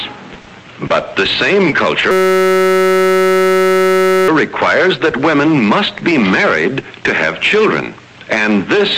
But the same culture requires that women must be married to have children. And this